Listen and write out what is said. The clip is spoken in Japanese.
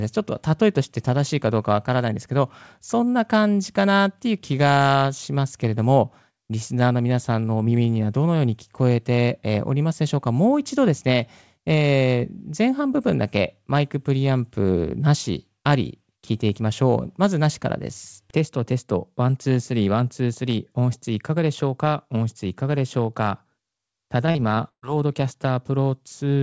で、ちょっと例えとして正しいかどうかわからないんですけど、そんな感じかなっていう気がしますけれども、リスナーの皆さんのお耳にはどのように聞こえて、えー、おりますでしょうかもう一度ですね、えー、前半部分だけマイクプリアンプなし、あり聞いていきましょう。まずなしからです。テストテスト、ワンツースリー、ワンツースリー、音質いかがでしょうか音質いかがでしょうかただいま、ロードキャスタープロ2